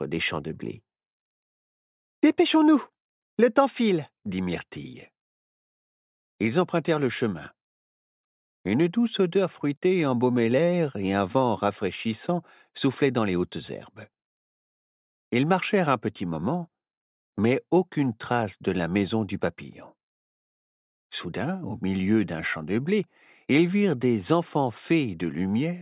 des champs de blé. Dépêchons-nous. Le temps file, dit Myrtille. Ils empruntèrent le chemin. Une douce odeur fruitée embaumait l'air et un vent rafraîchissant soufflait dans les hautes herbes. Ils marchèrent un petit moment, mais aucune trace de la maison du papillon. Soudain, au milieu d'un champ de blé, ils virent des enfants faits de lumière